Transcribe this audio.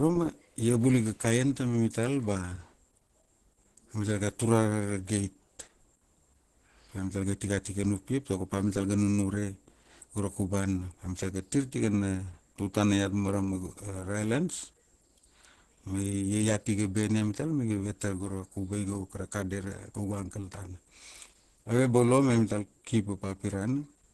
urama, ia bala iga kaian ta mamital ba mital ga tur ara ra geit pi amital ga tikatikan upia tago pamital ga nunure gora kubana. Amital ga tir tikana tutana iat marama ailans ma ia iat iga ben ia mital ma iga vetar go ra kubai go ka ra kadere, kaugu angkel tana. Ave bolo ma mital ki papa pirana,